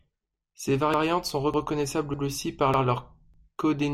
Ces variantes sont reconnaissables aussi par leurs codets